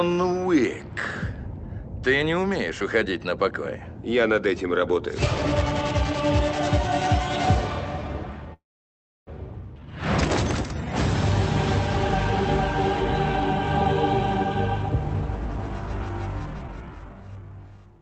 Уик. Ты не умеешь уходить на покой. Я над этим работаю.